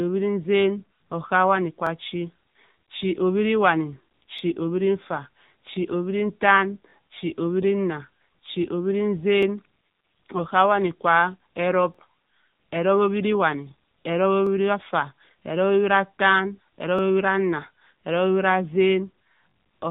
ijobh-oweri-nchen. osowana-ichi. ichi-oweri-wanne. ichi-oweri-nfa. ichi-oweri-ntan. ichi-oweri-nna. ichi-oweri-nchen. osowane-di-erobh. erobh-oweri-wanne. erobh-oweri-nfa. erobh-oweri-ntan. erobh-oweri-nna. erobh-oweri-nchen.